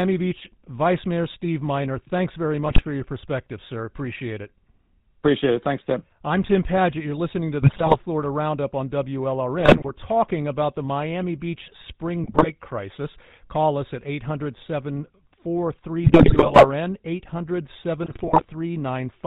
Beach Vice Mayor Steve Meiner, thanks very much for your perspective, sir. Appreciate it. Appreciate it. Thanks, Tim. I'm Tim Padgett. You're listening to the South Florida Roundup on WLRN. We're talking about the Miami Beach spring break crisis. Call us at 800 743 WLRN, 800 743